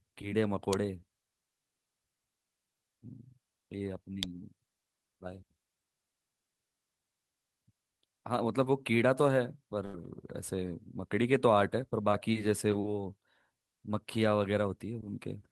कीड़े मकोड़े हम्म, ये अपनी लाइफ हाँ मतलब वो कीड़ा तो है पर ऐसे मकड़ी के तो आर्ट है पर बाकी जैसे वो मक्खियाँ वगैरह होती है उनके